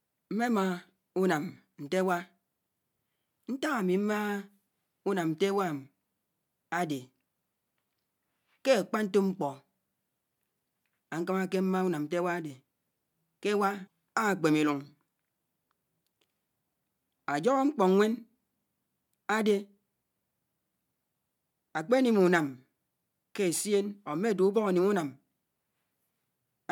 Mmémá ùnám ñté éwá, ñták ámì mmá ùnám ñté éwám ádé, ké ákpá ñtò mkpó áñkámáké mmá ùnám ñté éwá ádé kéwá ákpémé ílùñ, ájóhò mkpó ñwén ádé ákpéním ùnám kessién or mé ádwé ùbók ánúm ùnám